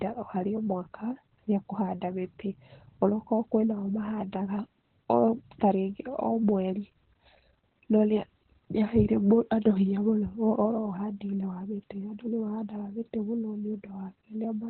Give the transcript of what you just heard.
harĩ o mwaka rĩa kũhanda mĩtĩ ona akorwo kũrĩ nao mahandaga tarĩngĩ o mweri no nĩ aaheire andũ hinya mũno ũhoro wa ũhandinĩ wa mĩtĩ. Andũ nĩmahandaga mĩtĩ mũno nĩũndũ wake.